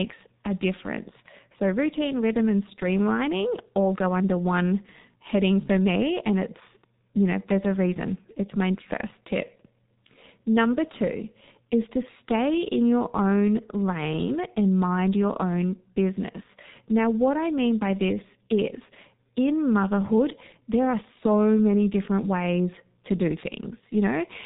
makes a difference. So, routine, rhythm, and streamlining all go under one heading for me, and it's, you know, there's a reason. It's my first tip. Number two is to stay in your own lane and mind your own business. Now, what I mean by this is in motherhood, there are so many different ways to do things, you know,